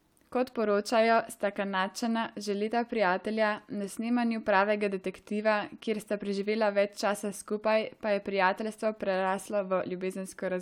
Kot poročajo, sta Kanadčana že leta prijatelja, na snemanju Pravega detektiva, kjer sta preživela več časa skupaj, pa je prijateljstvo preraslo v ljubezensko